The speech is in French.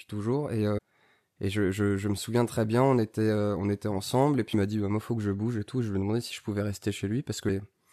toujours, et et je, je, je, me souviens très bien, on était, euh, on était ensemble, et puis m'a dit, bah, moi, faut que je bouge et tout. Je lui ai demandé si je pouvais rester chez lui parce que j'avais